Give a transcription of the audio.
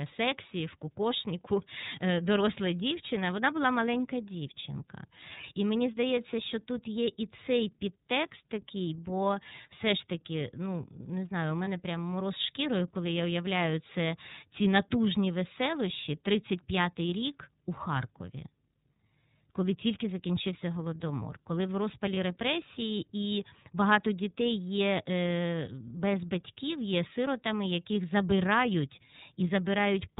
сексі, в кукошнику, е, доросла дівчина. Вона була маленька дівчинка. І мені здається, що тут є і цей підтекст такий, бо все ж таки, ну не знаю, у мене прямо мороз шкірою, коли я уявляю це ці натужні веселощі, 35-й рік у Харкові коли тільки закінчився голодомор, коли в розпалі репресії і багато дітей є е, без батьків, є сиротами, яких забирають і забирають